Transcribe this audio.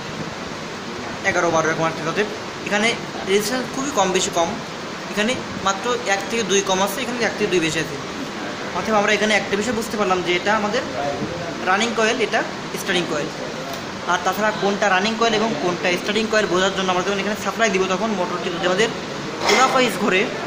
এগারো বারো এরকম আসতে অতএব এখানে রেজিস্ট্রেশন খুবই কম বেশি কম এখানে মাত্র এক থেকে দুই কম আছে এখানে এক থেকে দুই বেশি আছে অথবা আমরা এখানে একটা বিষয় বুঝতে পারলাম যে এটা আমাদের রানিং কয়েল এটা স্টার্টিং কয়েল আর তাছাড়া কোনটা রানিং কয়েল এবং কোনটা স্টার্টিং কয়েল বোঝার জন্য আমরা যখন এখানে সাপ্লাই দিব তখন মোটরটি যদি আমাদের ওলাপাইস ঘোরে